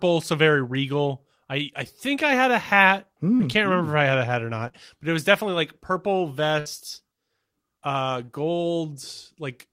so very regal. I I think I had a hat. Mm, I hmm, can't remember mm. if I had a hat or not, but it was definitely like purple vest, uh, gold like